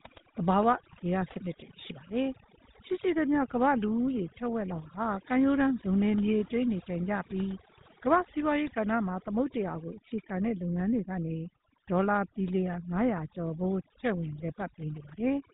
သဘာဝဂေယစနစ်တွေရှိပါတယ်။ရှိရှိသမျှကမ္ဘာလူရေထက်ဝက်လောက်ဟာကမ်းရိုးတန်းဇုန်နယ်မြေတွင်းနေထိုင်ကြပြီးကမ္ဘာစီးပွားရေးကဏ္ဍမှာသမုဒ္ဒရာကိုအခြေခံတဲ့လုပ်ငန်းတွေကနေဒေါ်လာဘီလီယံ900ကျော်ဖို့ထည့်ဝင်လည်ပတ်ပေးနေပါတယ်။